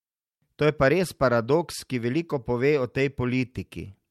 To je pa res paradoks, ki veliko pove o tej politiki.